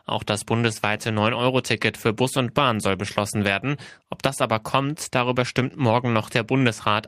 Auch das bundesweite 9-Euro-Ticket für Bus und Bahn soll beschlossen werden. Ob das aber kommt, darüber stimmt morgen noch der Bundesrat